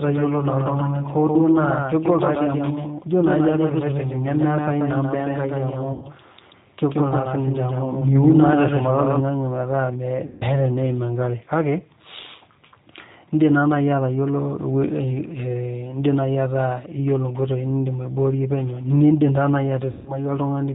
kegol na amu ijo apik reteni na kegol naa esiai enkai amu niyiolou nimindim si atuuno teshumata oloingangi metaa merta eneim enkare kake indim nai atayiolo eneim enkare niyiolo nkoitoi nindim aibokie